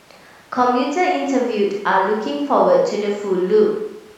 commuter interviewed are looking forward to the full loop